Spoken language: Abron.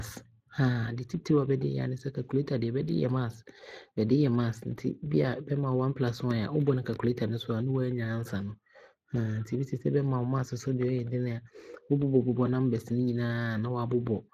ade titire a bɛde yɛ aa ne sɛ calculator deɛ bɛde yɛ Maths, bɛde yɛ Maths nti bia bɛma wo 1+1 a, wobɔ no calculator he so a ne waanya answer no. Nti bi te sɛ bɛma wo Maths bi a ɔyɛ dene a wobobɔ bobɔ numbers no nyinaa a na waabobɔ